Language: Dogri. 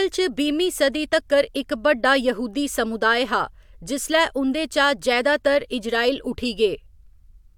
च बीह्‌मीं सदी तक्कर इक बड्डा यहूदी समुदाय हा जिसलै उं'दे चा जैदातर इजराइल उठी गे।